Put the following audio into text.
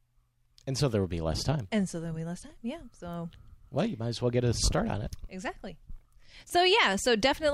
And so there will be less time. And so there will be less time. Yeah. So well, you might as well get a start on it. Exactly. So yeah, so definitely